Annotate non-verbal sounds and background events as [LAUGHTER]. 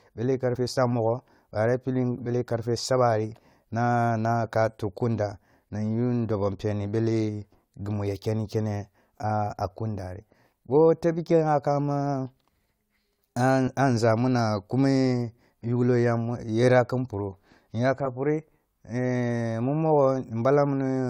bele karfe sagh mogho, banra ya pilli karfe sabari na ka tuk kunda na go ndobo mpeni bele ghi mu ya kenkene a kun nda rhi, wo tab pike yakama a nza na kume yuklo yam yara kin puro, nyaka pureh [HESITATION] mu mogho mbalan